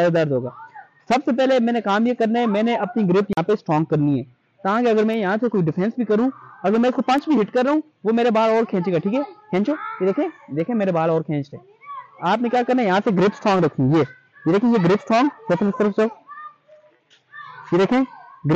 दर्द होगा सबसे पहले मैंने काम ये करना है मैंने अपनी ग्रिप यहाँ पे स्ट्रॉन्ग करनी है कहा अगर मैं यहाँ से कोई डिफेंस भी करूँ अगर मैं इसको पंच भी हिट कर रहा हूँ वो मेरे बाल और खींचेगा ठीक है खींचो ये देखे देखे मेरे बाल और खींच रहे आपने क्या करना है यहाँ से ग्रिप स्ट्रॉन्ग रखनी ये ये देखिए ये ग्रिप स्ट्रॉन्ग फैसल इस तरफ से ये देखें ग्रिप